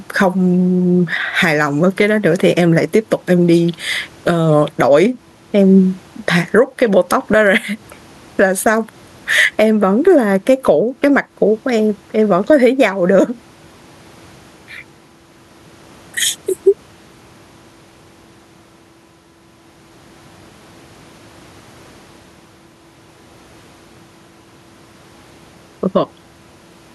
không hài lòng với cái đó nữa thì em lại tiếp tục em đi ờ, đổi em thà rút cái Botox đó ra là xong em vẫn là cái cũ cái mặt cũ của em em vẫn có thể giàu được